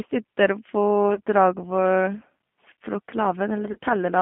sitter på Dragvoll språklaben eller talelaben.